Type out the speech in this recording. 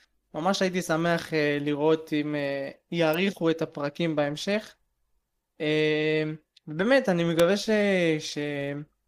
ממש הייתי שמח אה, לראות אם יאריכו את הפרקים בהמשך. אמ, באמת, אני מקווה ש...